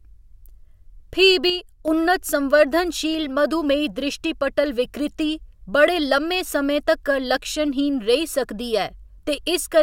फ्ही बी, उन्नत संवर्धनशील मधुमेही द्रिश्टीपटल विकृति, बड़े लम्मे समें तक्कर लक्षणहीन रेही सकदी ऐ, ते इस